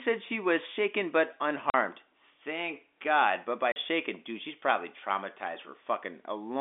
said she was shaken but unharmed. Thank God. But by shaken, dude, she's probably traumatized for fucking a